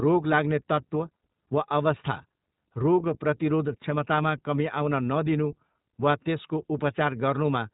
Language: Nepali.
रोग लाग्ने तत्त्व वा अवस्था रोग प्रतिरोध क्षमतामा कमी आउन नदिनु वा त्यसको उपचार गर्नुमा